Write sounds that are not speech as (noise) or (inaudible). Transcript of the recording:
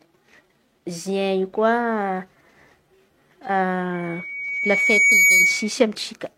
ziain in̈y koa (hesitation) lafetiny vaintsisy amintsika